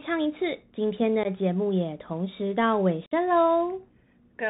唱一次今天的节目，也同时到尾声喽。各